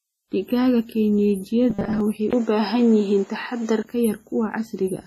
Digaaga kienyejidha ah waxay u baahan yihiin taxadar ka yar kuwa casriga